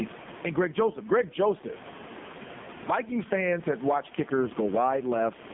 in Greg Joseph. Greg Joseph, Vikings fans have watched kickers go wide left